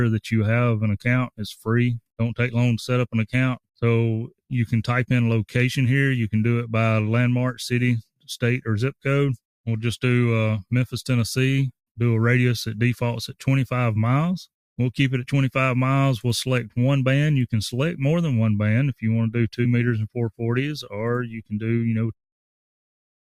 that you have an account. It's free. Don't take long to set up an account. So you can type in location here. You can do it by landmark, city, state, or zip code. We'll just do uh, Memphis, Tennessee. Do a radius that defaults at 25 miles. We'll keep it at 25 miles. We'll select one band. You can select more than one band if you want to do two meters and 440s, or you can do, you know, 10 or six, whatever